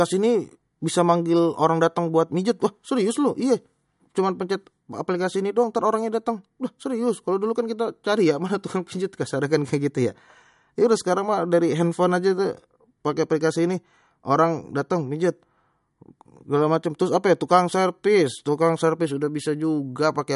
ni bisa manggil orang datang buat mijit, wah serius lu iye cuman pencet aplikasi ini doang ntar orangnya datang, lah serius kalau dulu kan kita cari ya, mana tukang pijit kasarnya kan kayak gitu ya, terus sekarang mah dari handphone aja tu pakai aplikasi ini orang datang mijit segala macem trus ape, tukang servis tukang servis sudah bisa juga pakai